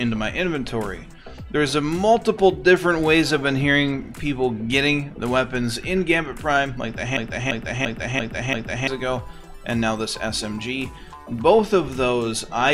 into my inventory. There's a multiple different ways I've been hearing people getting the weapons in Gambit Prime, like the hand ago, and now this SMG. Both of those I